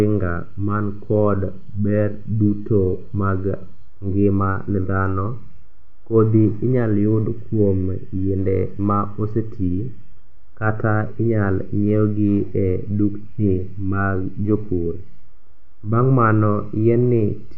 moringa man kod ber duto mag ngima ne dhano, kodhi inyal yudo kuom yiende ma oseti kata inyal nyiewgi e dukni mag jopur. Bang' mano yienni